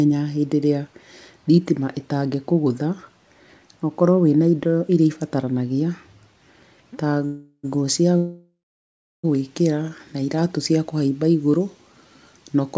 hĩndĩ ĩrĩa thitima ĩtangĩkũgũtha, na ũkorwo wĩna indo iria ibataranagia, ta nguo cia gwĩkĩra na iratũ cia kũhaimba igũrũ, na ũkorwo ũkĩmenya